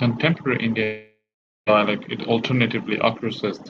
contemporary Indian dialects it alternatively occurs as